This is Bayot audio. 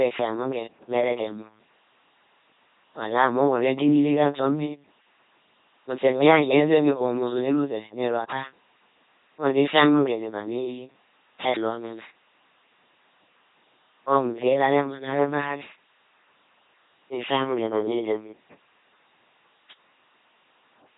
ifiamonge merediamo. Walaamooġo nádiniliġaźomi muśe míahienźemi óo muzuniluźe niɭo ah moźifiamonge źibamiieɭomeme kom źiɭalemo narembahale, ifiamonge źibamidiamo.